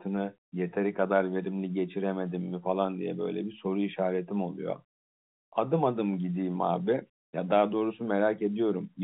hayatını yeteri kadar verimli geçiremedim mi falan diye böyle bir soru işaretim oluyor. Adım adım gideyim abi. Ya daha doğrusu merak ediyorum.